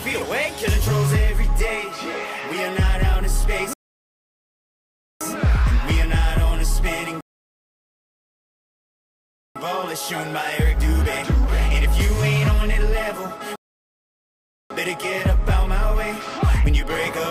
feet away. Killing trolls every day. We are not out in space. we are not on a spinning ball as shown by Eric Dubay. And if you ain't on that level, better get up out my way. When you break up